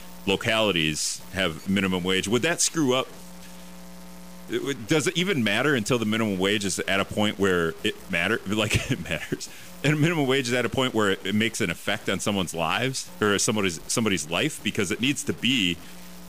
localities have minimum wage. Would that screw up does it even matter until the minimum wage is at a point where it matter like it matters and minimum wage is at a point where it, it makes an effect on someone's lives or somebody's somebody's life because it needs to be